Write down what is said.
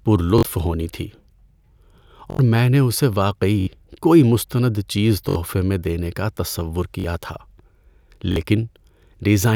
پُر لطف ہونی تھی، اور میں نے اسے واقعی کوئی مستند چیز تحفے میں دینے کا تصور کیا تھا۔ لیکن ڈیزائن